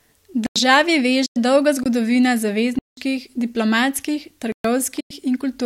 Državi veže dolga zgodovina zavezniških, diplomatskih, trgovskih in